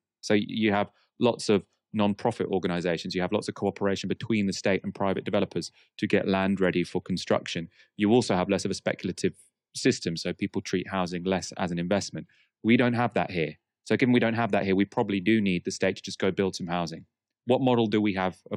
So you have lots of non-profit organizations you have lots of cooperation between the state and private developers to get land ready for construction you also have less of a speculative system so people treat housing less as an investment we don't have that here so, given we don't have that here, we probably do need the state to just go build some housing. What model do we have